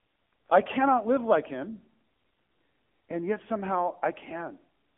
I cannot live like him, and yet somehow I can.